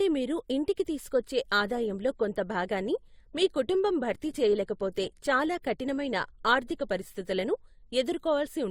మీరు ఇంటికి తీసుకొచ్చే ఆదాయంలో కొంత భాగాన్ని మీ కుటుంబం భర్తీ చేయలేకపోతే చాలా కఠినమైన ఆర్థిక పరిస్థితులను ఎదుర్కోవాల్సి